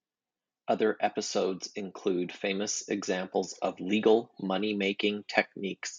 Other episodes include famous examples of legal money-making techniques